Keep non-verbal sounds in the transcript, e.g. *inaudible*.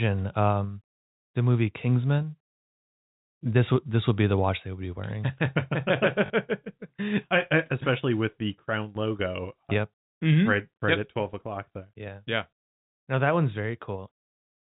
um, the movie Kingsman, this would this would be the watch they would be wearing, *laughs* I, I, especially with the crown logo. Uh, yep, uh, mm-hmm. right right yep. at twelve o'clock there. Yeah, yeah. Now that one's very cool.